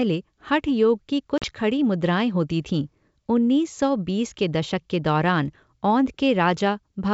पहले हठ योग की कुछ खड़ी मुद्राएं होती थीं, उन्नीस सौ बीस के दशक के दौरान औंध के राजा